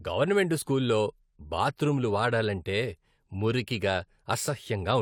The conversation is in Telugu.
గవర్నమెంట్ స్కూల్లో బాత్రూంలు వాడాలంటే మురికిగా, అసహ్యంగా